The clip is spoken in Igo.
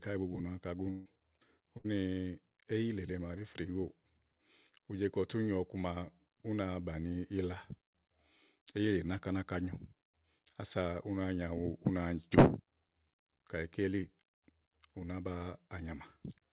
ká bubo nàáa áŋka gúnù úni éyìlè màa ɖi frìgóò, ùú je kɔ tú nyo ɔku ma ú na bàni ila éyìlè náka náka nyo ása ú náa nyo awu ú náa jo kayi ké elíì, ù nàá baa nyàmà